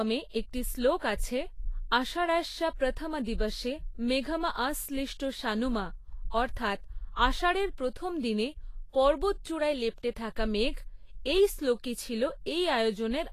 একটি শ্লোক আছে, আষাঢ়স্য প্রথম দিবসে মেঘম আশ্লীষ্ট সানুম অর্থাৎ আষাঢ়ের প্রথম দিনে পর্বত চূড়ায় লেপ্টে থাকা মেঘ, এই শ্লোকই ছিল এই আয়োজনের